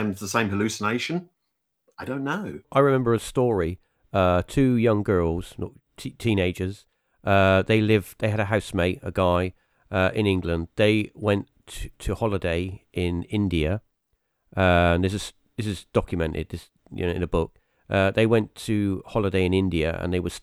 the same hallucination? I don't know. I remember a story. Uh, two young girls, not t- teenagers. Uh, they lived. They had a housemate, a guy uh, in England. They went to, to holiday in India, uh, and this is this is documented. This you know in a book. Uh, they went to holiday in India, and they were